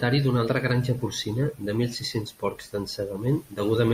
d'una altra granja porcina de mil sis-cents porcs d'encebament degudament